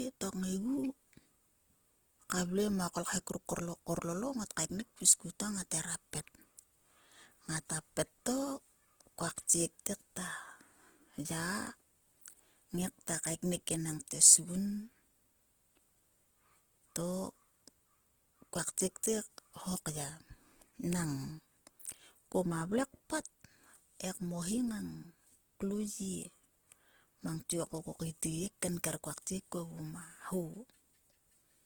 mo kolkhek ruk korlolo ngot kaeknik kpis ku to ngat heva pet. Ngata pet to kua ktiek takta ya kngae kaeknik enang tesgun to kua ktiek tngae khok ya nang koma vle kpet he kmohi ngang klo yie mang tiok ko keitgi he kenken kua ktek kuo va ho